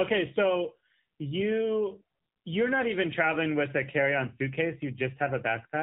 Okay, so you you're not even traveling with a carry-on suitcase. You just have a backpack,